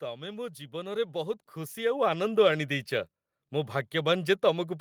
ତମେ ମୋ ଜୀବନରେ ବହୁତ ଖୁସି ଆଉ ଆନନ୍ଦ ଆଣିଦେଇଚ । ମୁଁ ଭାଗ୍ୟବାନ ଯେ ତମକୁ